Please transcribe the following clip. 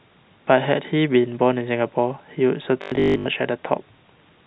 but had he been born in Singapore he would certainly emerge at the top